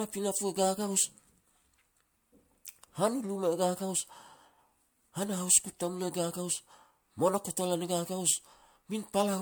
a pinapo e gagaos, han u luma e gagaos, han a haus kuk tamulo e gagaos, monakotolan e gagaos, min pal